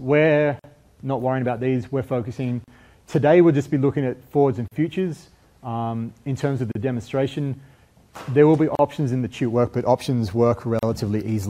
we're not worrying about these. We're focusing Today we'll just be looking at forwards and futures. Um, in terms of the demonstration, there will be options in the tute work, but options work relatively easily